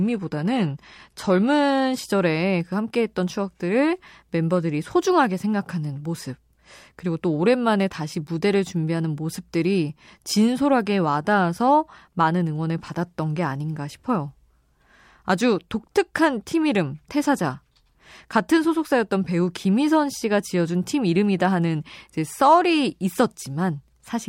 의미보다는 젊은 시절에 그 함께했던 추억들을 멤버들이 소중하게 생각하는 모습, 그리고 또 오랜만에 다시 무대를 준비하는 모습들이 진솔하게 와닿아서 많은 응원을 받았던 게 아닌가 싶어요. 아주 독특한 팀 이름, 태사자. 같은 소속사였던 배우 김희선 씨가 지어준 팀 이름이다 하는 이제 썰이 있었지만, 사실은